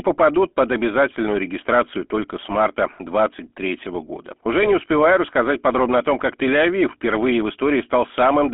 попадут под обязательную регистрацию только с марта 2023 года. Уже не успеваю рассказать подробно о том, как Тель-Авив впервые в истории стал самым